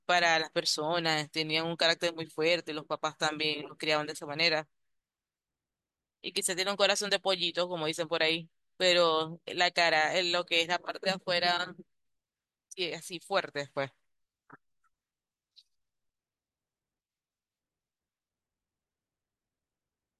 para las personas, tenían un carácter muy fuerte, los papás también los criaban de esa manera. Y quizás tiene un corazón de pollito, como dicen por ahí, pero la cara, eh, lo que es la parte de afuera, sí, así fuerte después.